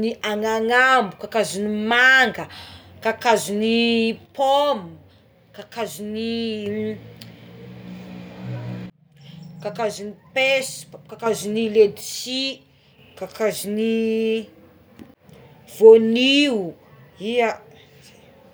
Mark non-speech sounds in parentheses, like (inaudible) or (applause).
ananambo, kakazon'ny manga, kakazon'ny pomme, kakazon'ny (hesitation) ny kakazon'ny paiso, kakazon'ny ledsy, kakazon'ny voanio ia.